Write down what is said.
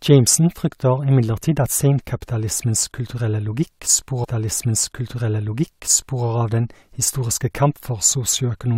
Jameson frykter imidlertid at seinkapitalismens kulturelle logikk sporer av den historiske kamp for sosioøkonomisk